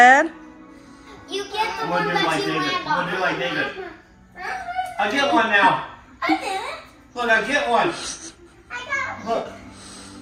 One do like David. do like David. Uh-huh. I'll get one now. Look, I get one. Look.